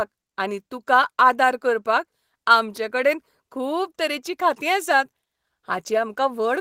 आनी तुका आदार करपाक आमचेकडेन खूब तरेचीं खातीं आसात, हाची आमकां व्हड